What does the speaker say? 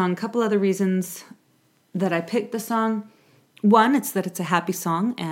song? A couple other reasons that I picked the song. One, it's that it's a happy song,